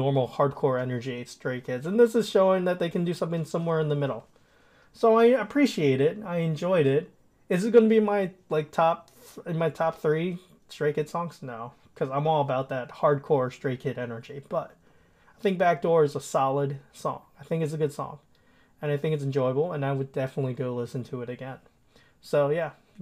normal hardcore energy Stray Kids. And this is showing that they can do something somewhere in the middle. So I appreciate it. I enjoyed it. Is it going to be my like top in my top three Stray Kid songs? No, because I'm all about that hardcore Stray Kid energy. But I think Backdoor is a solid song. I think it's a good song. And I think it's enjoyable, and I would definitely go listen to it again. So, yeah,